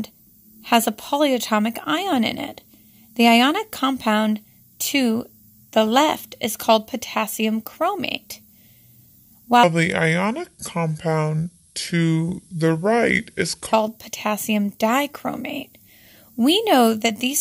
has a polyatomic ion in it. The ionic compound to the left is called potassium chromate while the ionic compound to the right is called potassium dichromate. We know that these